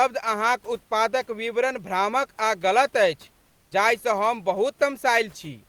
अहाँक उत्पादक विवरण भ्रामक आ गलत अछि जाहिसँ हम बहुत तमसायल छी।